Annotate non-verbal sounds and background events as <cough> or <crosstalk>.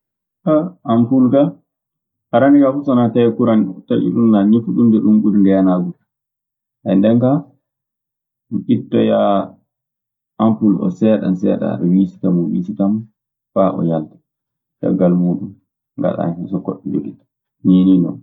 <hesitation> ampul kaa, arannde kaa fuu so wanaa tawii kuraŋ taƴii. Nun naa ñifde ɗun dee ɗun ɓuri ndeenaagu. <hesitation> nden kaa, ittoyaa ampul oo seeɗan seeɗan. A ɗe wiicita mo wiicita mo faa o yaltaa. Caggal muuɗun, ngaɗaa hen so goɗɗo njogiɗaa, niinii non.